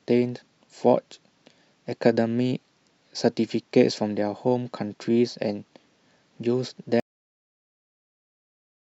obtained forged academic certificates from their home countries and used them